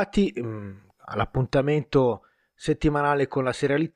arrivati mh, mm, all'appuntamento settimanale con la serialità,